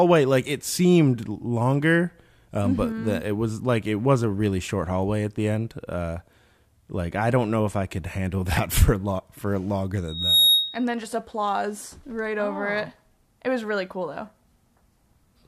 hallway like it seemed longer, um, mm-hmm. but the, it was like it was a really short hallway at the end. Uh, like I don't know if I could handle that for lo- for longer than that. And then just applause right over it. Oh. It was really cool though.